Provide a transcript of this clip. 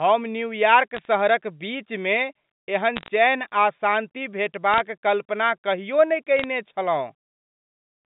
हम न्यूयार्क सहरक बीचमे एहन चैन आ शान्ति भेटबा क कल्पना कहियो नहि कयने छलहुँ!